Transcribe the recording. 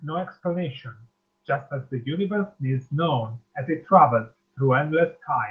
no explanation, just as the universe needs none as it travels through endless time.